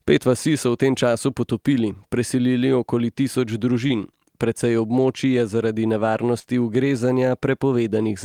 Pet vasi so v tem času potopili, preselili okoli tisoč družin, precej območij je zaradi nevarnosti ugrezanja prepovedanih